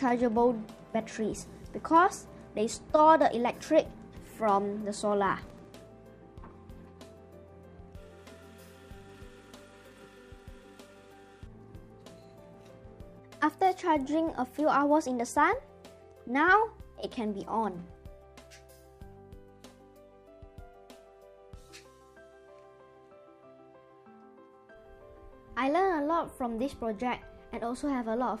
rechargeable batteries because they store the electric from the solar. After charging a few hours in the sun, now it can be on. I learned a lot from this project and also have a lot of